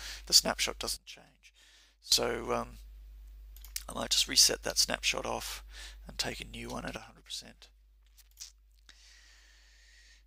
the snapshot doesn't change. So um, I might just reset that snapshot off and take a new one at 100%.